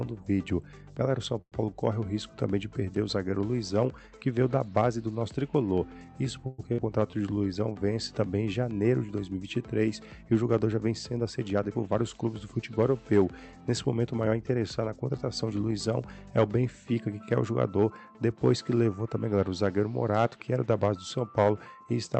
do vídeo. Galera, o São Paulo corre o risco também de perder os zagueiro Luizão, que veio da base do nosso tricolor. Isso porque o contrato de Luizão vence também em janeiro de 2023 e o jogador já vem sendo assediado por vários clubes do futebol europeu. Nesse momento, o maior interessado na contratação de Luizão é o Benfica, que quer o jogador, depois que levou também, galera, o zagueiro Morato, que era da base do São Paulo e estava